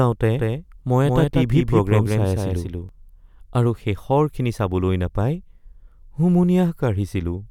যাওঁতে মই এটা টিভি প্ৰগ্ৰেম চাই আছিলো আৰু শেষৰখিনি চাবলৈ নাপাই হুমুনিয়াহ কাঢ়িছিলোঁ।